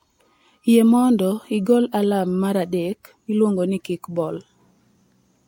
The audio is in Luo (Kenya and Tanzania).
Yie mondo igol alarm mar adek miluongo ni kickball